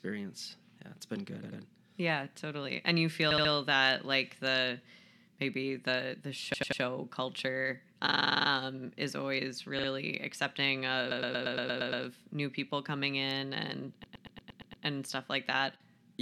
experience. Yeah, it's been good. Yeah, totally. And you feel that like the maybe the the show culture um, is always really accepting of new people coming in and and stuff like that.